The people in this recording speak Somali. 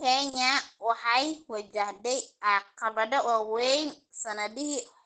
Kenya waxay wajahday caqabado waaweyn sannadihii